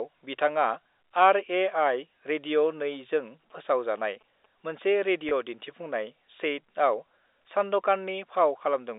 बिथाङा RAI. Radio 2 जों फोसाव जानाय मोनसे रेडिय दिन्थिफुंनाय 'चैट' आव सान्दकाननि फाव खालामदोंमोन।